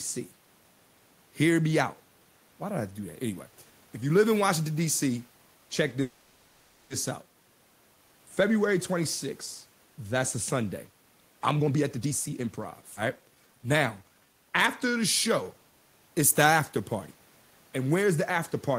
D.C., hear me out. Why did I do that? Anyway, if you live in Washington, D.C., check this out. February 26th, that's a Sunday. I'm going to be at the DC Improv. right. Now, after the show, it's the after party. And where's the after party